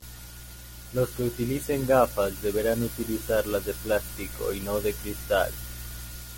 Los que utilicen gafas, deberán utilizarlas de plástico y no de cristal.